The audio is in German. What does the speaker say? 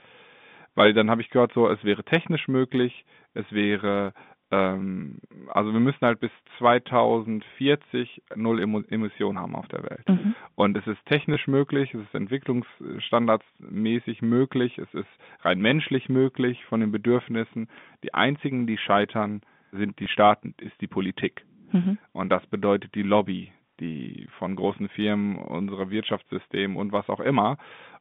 Weil dann habe ich gehört, so, es wäre technisch möglich, es wäre, ähm, also wir müssen halt bis 2040 null em Emissionen haben auf der Welt. Mhm. Und es ist technisch möglich, es ist entwicklungsstandardsmäßig möglich, es ist rein menschlich möglich von den Bedürfnissen. Die einzigen, die scheitern, sind die Staaten, ist die Politik. Mhm. Und das bedeutet die Lobby, die von großen Firmen, unsere Wirtschaftssystem und was auch immer.